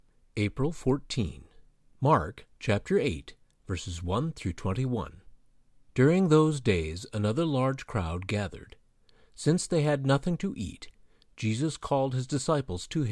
April 14. Mark chapter 8, verses 1 through 21. During those days, another large crowd gathered. Since they had nothing to eat, Jesus called his disciples to